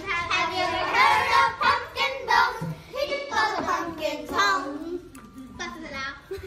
Have you ever heard of pumpkin He the pumpkins